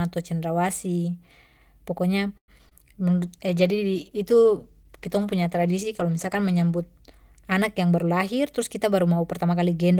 ato cendrawasih, pokoknya menurut eh jadi di itu kitong punya tradisi kalo misalkan menyambut anak yang baru lahir trus kita baru mau pertama kali gendong